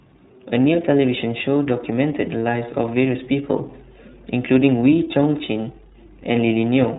A New television Show documented The Lives of various People including Wee Chong Jin and Lily Neo